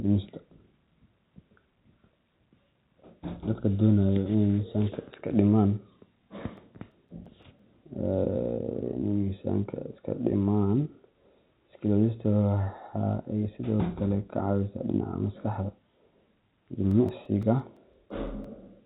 dhimista. Dadka doonaya inay miisaanka iska dhimaan, baaskiil wadista waxa ay sidoo kale ka caawisaa dhinaca maskaxda. Jimicsiga